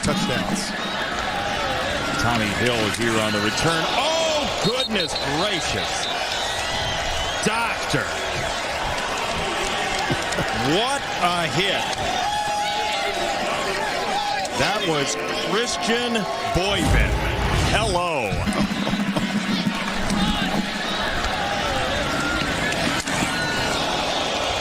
touchdowns. Tommi Hill is here on the return. Oh, goodness gracious. Doctor. what a hit. That was Christian Boivin. Hello.